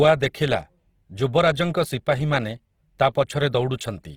କୁଆ ଦେଖିଲା, ଯୁବରାଜଙ୍କ ସିପାହୀମାନେ, ତା' ପଛରେ ଦୌଡ଼ୁଛନ୍ତି ।